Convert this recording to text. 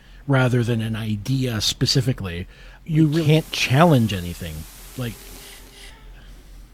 rather than an idea specifically you really can't challenge anything like